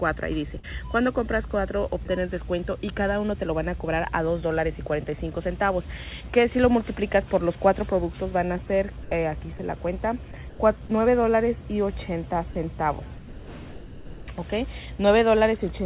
4? Ahí dice, cuando compras 4 obtienes descuento y cada uno te lo van a cobrar a $2.45. centavos. Que si lo multiplicas por los 4 productos van a ser, eh, aquí se la cuenta, 9 y 80 centavos. ¿Ok? 9 dólares y 80